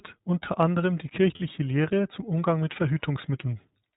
unter anderem die kirchliche Lehre zum Umgang mit Verhütungsmitteln.